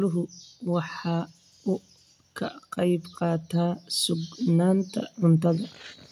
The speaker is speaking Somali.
waxa uu ka qayb qaataa sugnaanta cuntada.